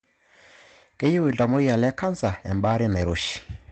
Keyieu iltamuoyia le kansa embaare nairoshi